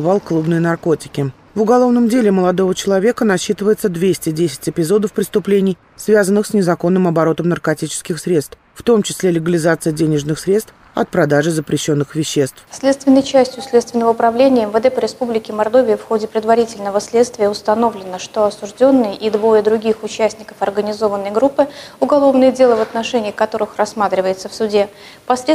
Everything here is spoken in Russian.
сбывал клубные наркотики. В уголовном деле молодого человека насчитывается 210 эпизодов преступлений, связанных с незаконным оборотом наркотических средств, в том числе легализация денежных средств от продажи запрещенных веществ. Следственной частью следственного управления МВД по Республике Мордовия в ходе предварительного следствия установлено, что осужденные и двое других участников организованной группы, уголовные дела в отношении которых рассматривается в суде,